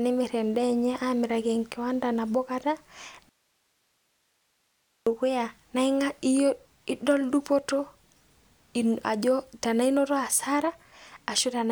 tenemirr endaa enye amiraki enkiwanda abo kata enedukuya naing'a idol dupoto ino ajo tenainoto asara ashu